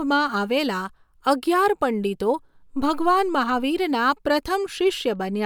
આવેલ અગિયાર પંડિતો ભગવાન મહાવીરના પ્રથમ શિષ્ય બન્યા